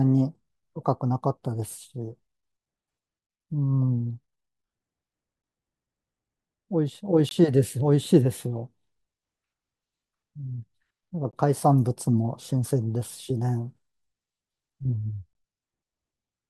に深くなかったですし、うん、美味し、美味しいです。美味しいですよ。うん、なんか海産物も新鮮ですしね。うん、